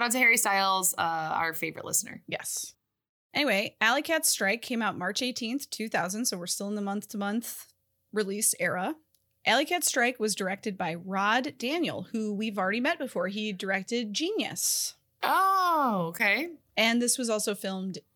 out to Harry Styles, uh, our favorite listener. Yes. Anyway, Alley Cats Strike came out March 18th, 2000, so we're still in the month to month release era. Alley Cats Strike was directed by Rod Daniel, who we've already met before. He directed Genius. Oh, okay. And this was also filmed